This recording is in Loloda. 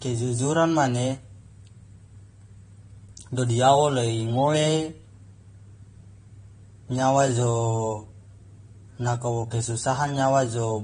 kejujuran mane dodiawo lo ingoe nyawa jo nako wo kesusahan nyawa jo